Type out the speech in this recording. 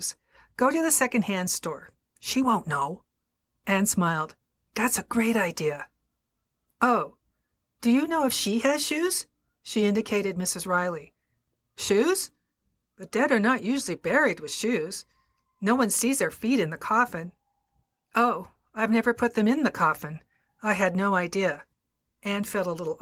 Go to the second-hand store. She won't know. Anne smiled. That's a great idea. Oh, do you know if she has shoes? She indicated Mrs. Riley. Shoes? The dead are not usually buried with shoes. No one sees their feet in the coffin. Oh, I've never put them in the coffin. I had no idea. Anne felt a little